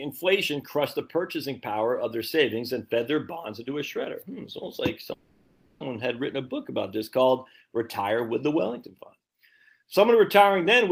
inflation crushed the purchasing power of their savings and fed their bonds into a shredder. Hmm, it's almost like someone had written a book about this called Retire with the Wellington Fund. Someone retiring then